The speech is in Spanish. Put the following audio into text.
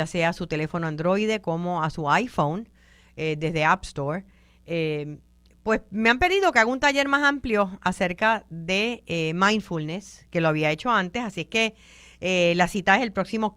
sea a su teléfono Android como a su iPhone desde App Store. pues me han pedido que haga un taller más amplio acerca de mindfulness, que lo había hecho antes, así es que la cita es el próximo